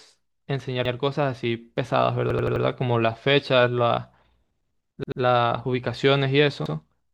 enseñar cosas así pesadas, ¿verdad? Como las fechas, la- las ubicaciones y eso.